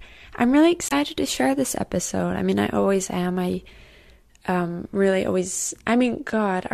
I'm really excited to share this episode. I mean, I always am. I um, really always, I mean, God,